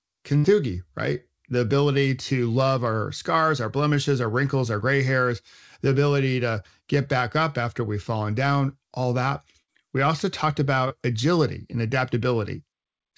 kintsugi, right? the ability to love our scars, our blemishes, our wrinkles, our gray hairs, the ability to get back up after we've fallen down, all that. We also talked about agility and adaptability.